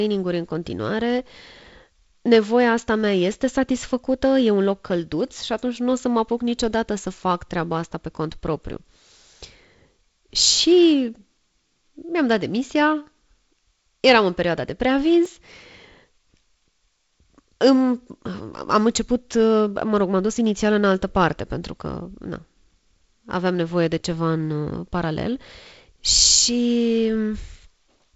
traininguri în continuare, nevoia asta mea este satisfăcută, e un loc călduț și atunci nu o să mă apuc niciodată să fac treaba asta pe cont propriu. Și mi-am dat demisia, eram în perioada de preaviz, îmi, am început, mă rog, m-am dus inițial în altă parte, pentru că, na, aveam nevoie de ceva în uh, paralel și